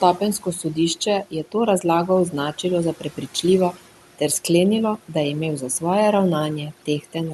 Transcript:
Prvostopenjsko sodišče je to razlago označilo za prepričljivo ter sklenilo, da je imel za svoje ravnanje tehten